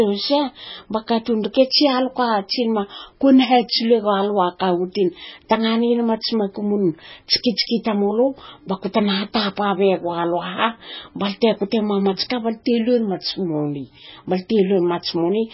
sohsa ba katun rke tsia luka tsinma kona tsile galua kawutin tanganin mats makumni tskitski tamulu bakute na hatapa begualua ha balte kotemua mats ka balte luemats moni. Balte lue muats moni